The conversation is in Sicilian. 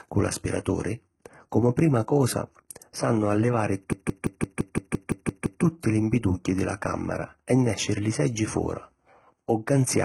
cu l’aspiraturi, comu prima cosa s'hannu a livari tutti li mpidugghi di la càmmara e nèsciri li seggi fora o canziàrili